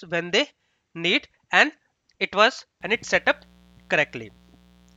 when they need and it was and it's set up correctly.